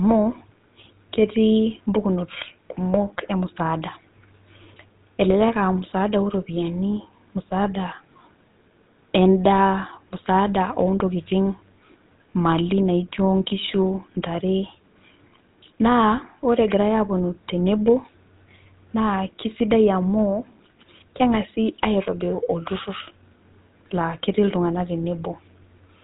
amu ketii mpukunot kumok emusaada elelek aa musaada oropiyiani, musaada endaa , musaada ontokin ,imali naijo nkishu , ntare naa ore egirae aponu tenebo naa kisidai amu kengasi aitobiru olturur laa ketii iltunganak tenebo,